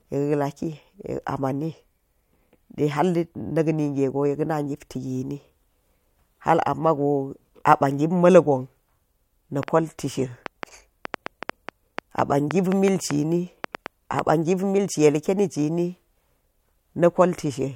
yellaki, yek a ma̱nid har na̱kningego yekna gipti gini ha̱l amago, apa̱ gip ma̱lgon na̱ olti shini apa̱ gip miljini apa̱ gip milji yileni gini na̱ kolti shin,